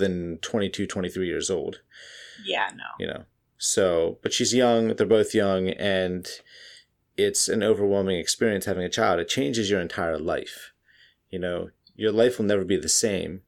than 22, 23 years old. Yeah, no. You know, so, but she's young, they're both young, and it's an overwhelming experience having a child. It changes your entire life. You know, your life will never be the same